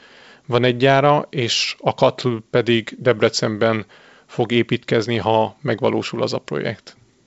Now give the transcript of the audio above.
van egy gyára, és a Katl pedig Debrecenben fog építkezni, ha megvalósul az a projekt.